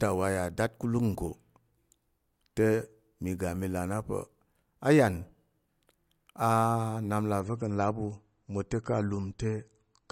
ta wa yà datkulung nggo te mi ga mi là a na pa̱, a yan nnap nlà va̱ ka̱ nla a ɓu mwote ka alum ka̱t te,